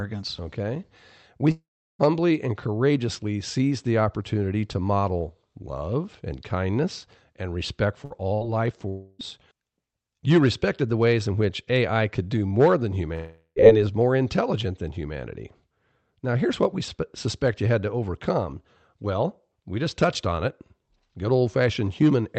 arrogance. Okay. We humbly and courageously seize the opportunity to model love and kindness and respect for all life forms. You respected the ways in which AI could do more than humanity and is more intelligent than humanity. Now, here's what we sp- suspect you had to overcome. Well, we just touched on it good old fashioned human